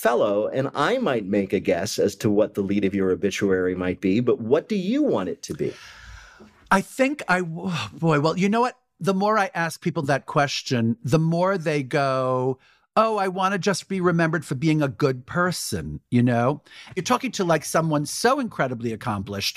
fellow, and I might make a guess as to what the lead of your obituary might be. But what do you want it to be? I think I, boy, well, you know what? The more I ask people that question, the more they go, oh, I want to just be remembered for being a good person, you know? You're talking to like someone so incredibly accomplished,